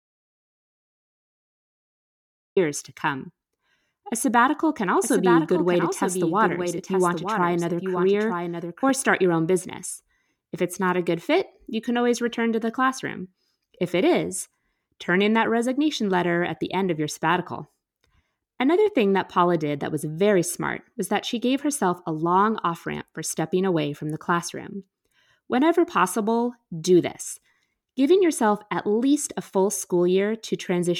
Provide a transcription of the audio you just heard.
entirely years to come. A sabbatical can also be a good way to test the waters if you want to try another career or start your own business. If it's not a good fit, you can always return to the classroom. If it is, turn in that resignation letter at the end of your sabbatical. Another thing that Paula did that was very smart was that she gave herself a long off ramp for stepping away from the classroom. Whenever possible, do this. Giving yourself at least a full school year to transition